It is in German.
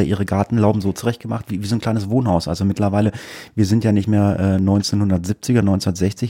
ihre Gartenlauben so zurechtgemacht wie, wie so ein kleines Wohnhaus. Also mittlerweile, wir sind ja nicht mehr 1970er, äh, 1960.